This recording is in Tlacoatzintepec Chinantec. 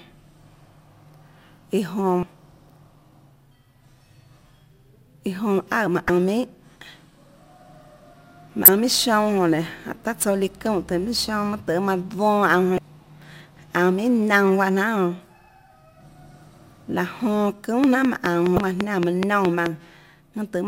sionâ jonã nénå jánhå taã tsouã líã çuunè tùhå minhà sionâ mønâ øhê manã donã aunå jonã líã çuunè tsouã aunå minhà naunã juáhã jnanhà jonã laã jonã çúnà jnanhà maùnã aunå jonã laå tøhê iâ manã jniánã mønâ niónã maùnã mønâ tøhê